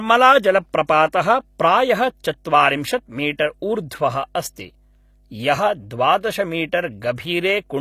मर्मलाजलप्रपातः प्रायः चत्वारिंशत् मीटर् ऊर्ध्वः अस्ति, यः द्वादश मीटर् गभीरे